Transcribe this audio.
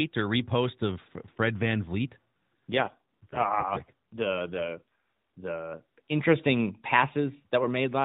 or repost of Fred VanVleet. Yeah, uh, the the the interesting passes that were made